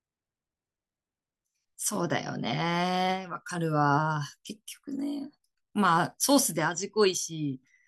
そうだよね。わかるわ。結局ね。まあ、ソースで味濃いし、